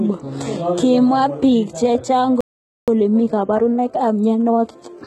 Kimwa bik cheingen kole mi kaburunoik ab mnyenotok.